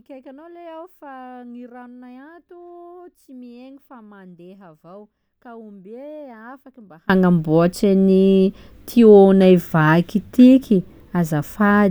mikaiky anao leha aho fa gny ranonay ato tsy mihegny fa mandeha avao ombie ihe afaky mba hagnamboatsa an'ny tiônay vaky itiky, azafady!